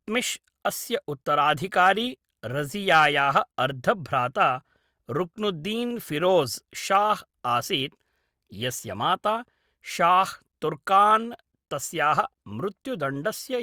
अस्य उत्तराधिकारी रज़ियायाः अर्धभ्राता रुक्नुद्दीनफिरोज़ शाह् आसीत्, यस्य माता शाह् तुर्कान् तस्याः मृत्युदण्डस्य